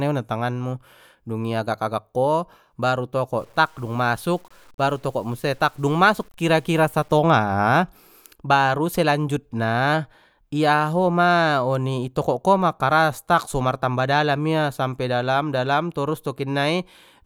onna tangan mu, dung i agak agak ko baru tokok tak! Dung masuk baru tokok muse tak! Dung masuk kira kira satonga baru selanjutna i aha ho ma oni i tokok ko ma karas tak! So martamba dalam ia sampe dalam dalam torus tokinnai